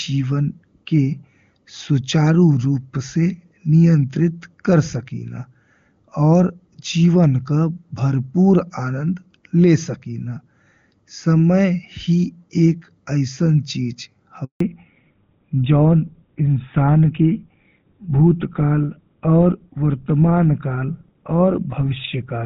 जीवन के सुचारु रूप से नियंत्रित कर सकी ना। और जीवन का भरपूर आनंद ले सकी ना समय ही एक अइसन चीज हवे जौन इंसान के भूतकाल और वर्तमान काल और भविष्यकाल